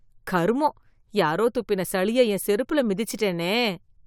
கருமம், யாரோ துப்பின சளிய என் செருப்புல மிதிச்சுட்டனே.